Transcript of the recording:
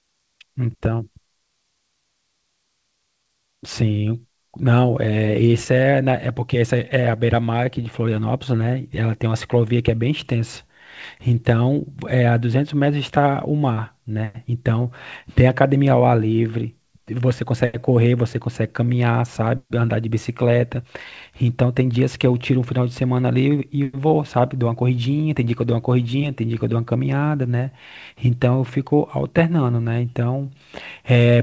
Então. Sim, não, é, esse é, na- é porque essa é a beira-mar aqui de Florianópolis, né? Ela tem uma ciclovia que é bem extensa. Então, é, a 200 metros está o mar, né? Então, tem academia ao ar livre, você consegue correr, você consegue caminhar, sabe? Andar de bicicleta. Então, tem dias que eu tiro um final de semana ali e vou, sabe? Dou uma corridinha, tem dia que eu dou uma corridinha, tem dia que eu dou uma caminhada, né? Então, eu fico alternando, né? Então. É,